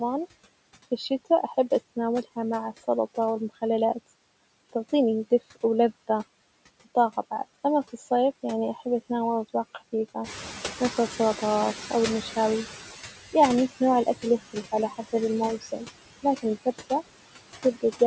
ظان في الشتا أحب أتناولها مع السلطة والمخللات، تعطيني دفئ ولذة وطاقة بعد. أما في الصيف أحب أتناول أطباق خفيفة مثل سلطات أو المشاوي يعني نوع الأكل يختلف حسب الموسم، لكن الكبسة تبجي